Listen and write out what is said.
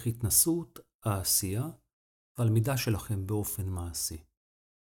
התנסות, העשייה מידה שלכם באופן מעשי.